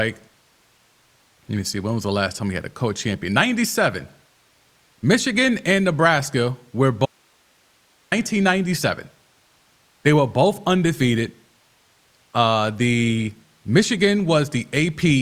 Like, let me see, when was the last time we had a co champion? 97. Michigan and Nebraska were both 1997. They were both undefeated. Uh, the Michigan was the AP